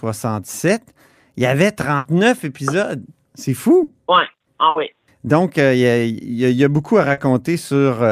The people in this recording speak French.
1967. Il y avait 39 épisodes. C'est fou. Ouais. Ah oui. Donc, il y, a beaucoup à raconter sur